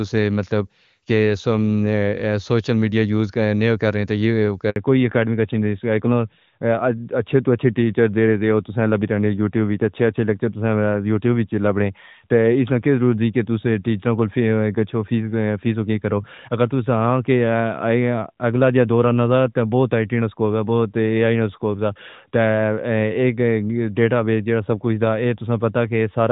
تُساں مطلب کہ سوچل میڈیا یُوس نیو کر رہے ہو، تاں ایہو کر ہو۔ کوئی اکادمی کچھ نی دی۔ اچّھے تو اچّھے ٹیچر ݙے رہے ݙے، اوہ تُساں لبّی رہے ہو۔ یوٹیوب تے اچّھے لیکچرز تُساں یوٹیوب تے لبّݙے ہو، تاں اِس لکی ضرور دی کہ تُساں لبّی رہو۔ یوٹیوب تے لیکچرز تُساں یوٹیوب تے لبّݙے، اِس لکی ضرور دی کہ تُساں ٹیچراں کو گچھو، فیضو کی کرو۔ اگر تُساں ہاں کہ اگلا جا دوران نظر، تاں بہت آئی ٹی سکوپ ہے، بہت آئی سکوپ ہے۔ اک ڈیٹا بیج جیرا سب کچھ دا اے۔ تُساں پتہ کہ سارا